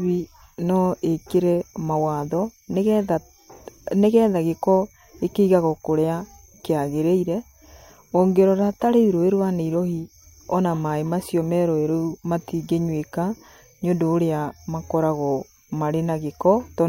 noĩkĩre mawatho nĩgetha. nĩgetha gĩko kĩigagwo kũrĩa kĩagĩrĩire. Ongĩrora ta rĩu rũĩ rwa Nairobi ona maĩ macio merũĩ rũu matingĩnyuĩka nĩũdũ ũrĩa makoragwo na gĩko tondũ